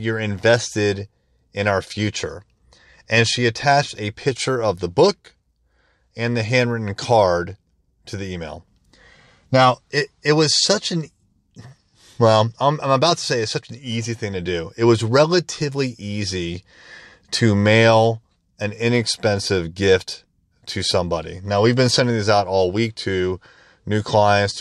you're invested in our future. And she attached a picture of the book and the handwritten card to the email. Now, it, it was such an, well, I'm, I'm about to say it's such an easy thing to do. It was relatively easy to mail an inexpensive gift to somebody. Now, we've been sending these out all week to new clients,